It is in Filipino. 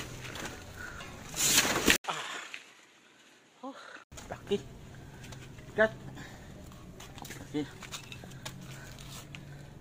Ah. Oh, laki. Gat. Laki.